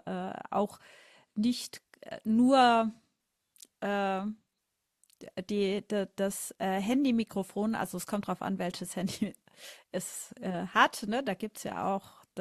äh, auch nicht, äh, nur, äh, die d das, äh, Handy-Mikrofon also, es kommt drauf an, welches Handy es, äh, hat, ne? Da gibt's ja auch